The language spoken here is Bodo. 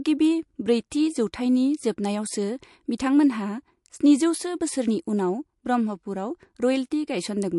ब्रैथि जौथायनि जोबनायावसो बिथांमोनहा स्निजौसो बोसोरनि उनाव ब्रह्मपुरआव रयेल्टि गायसनदोंमोन।